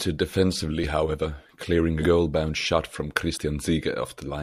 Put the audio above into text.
defensively, however, clearing goal-bound shot from Christian Ziege off the